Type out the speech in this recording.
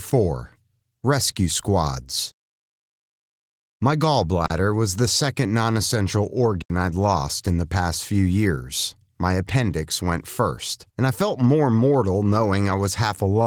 4 Rescue Squads My gallbladder was the second non essential organ I'd lost in the past few years. My appendix went first, and I felt more mortal knowing I was half a lung